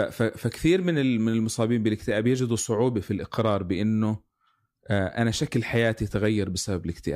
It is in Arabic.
فكثير من من المصابين بالاكتئاب يجدوا صعوبه في الاقرار بانه آه، انا شكل حياتي تغير بسبب الاكتئاب